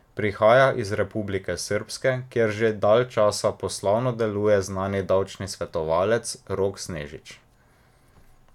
Prihaja iz Republike Srpske, kjer že dalj časa poslovno deluje znani davčni svetovalec Rok Snežić.